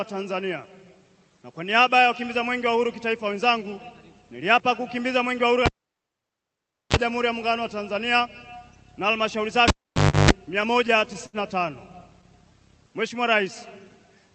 wa Tanzania, na kwa niaba ya wakimbiza Mwenge wa Uhuru kitaifa wenzangu Niliapa kukimbiza mwenge wa uhuru Jamhuri ya Muungano wa Tanzania na halmashauri zake 195. Mheshimiwa Rais,